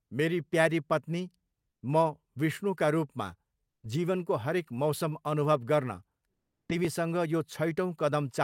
मेरी प्यारी पत्नी, म, विष्णुका रूपमा, जीवनको हरेक मौसम अनुभव गर्न तिमीसँग यो छैटौँ कदम